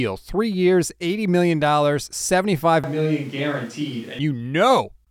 three years, $80 million, $75 million guaranteed. And you know